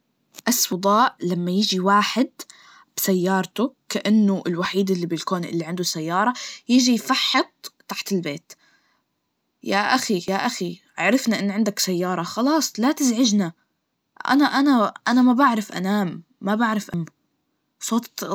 أسوء ضوضاء لما يجي واحد بسيارته كأنه الوحيد بالكون اللي عنده سيارة, يجي يفحط تحت البيت, يا أخي, يا أخي عرفنا إن عندك سيارة, خلاص لا تزعجنا, أنا أنا أنا ما بعرف أنام, ما بعرف أنام, صوت